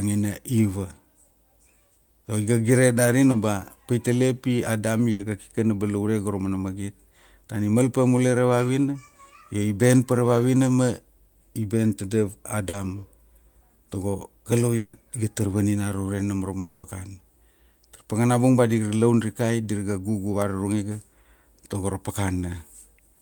iangina Iva. Ma i ga gire darina ba pitale pi Adam iakakika na balaure go ra umana magit, ta nina i mal pamule ra vavina i ben para vavina ma i ben tadav Adam, togo kalau iga tar vaninara ure nam raumana pakana. Pakana bung ba dir ga laun rika dir ga gugu varurung iga togo ra pakana